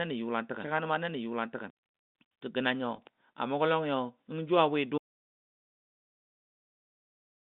təgən, saganɔ nən nə yulan təgən to gə na nyo jʊ abwi dʊʊm